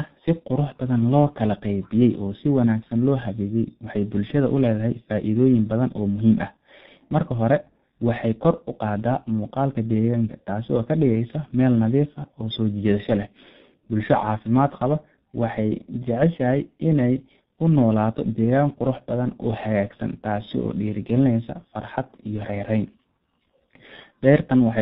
si qurux badan loo qaybiyey oo si wanaagsan loo habeeyey waxay bulshada u leedahay faa’iidooyin badan oo muhiim ah. Marka hore, waxay kor u qaadaa muuqaalka deegaanka, taasoo ka dhigaysa meel nadiif ah oo soo jiidasho leh. Bulsho caafimaad qaba waxay jeceshahay inay ku noolaato deegaan qurux badan oo hagaagsan, taasoo dhiirrigelinesa farxad iyo raynrayn. Beertan waxay